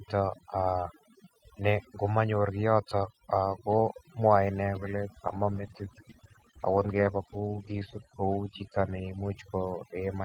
ne ngo manyor Kioto komwae ine kole aman metit kouu chito neimuch koee